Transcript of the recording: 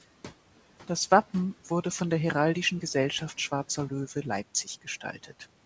Das Wappen wurde von der Heraldischen Gesellschaft „Schwarzer Löwe“ Leipzig gestaltet.